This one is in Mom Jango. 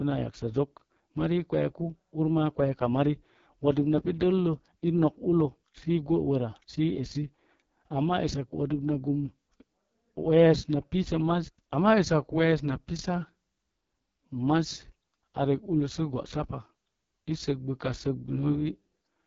puna yaksazok kweku urma kweka mari woonb na pu dəllə i go wəra sə i esi amma esak wodub na gum wees na pisə maz amma esak wees na pisa maz arek ullə sə go'sapa i səgɓakasəgɓəwi